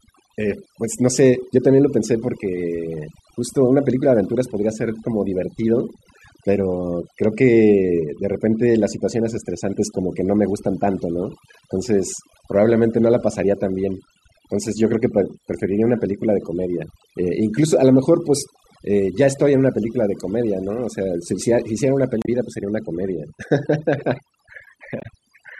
Eh, pues no sé, yo también lo pensé porque justo una película de aventuras podría ser como divertido, pero creo que de repente las situaciones estresantes como que no me gustan tanto, ¿no? Entonces, probablemente no la pasaría tan bien. Entonces, yo creo que pre- preferiría una película de comedia. Eh, incluso a lo mejor, pues, eh, ya estoy en una película de comedia, ¿no? O sea, si, hiciera si hiciera una película vida, pues sería una comedia.